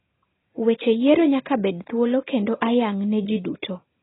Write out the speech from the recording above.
Weche yiero nyaka bed dhuolo kendo ayang ne ji duto.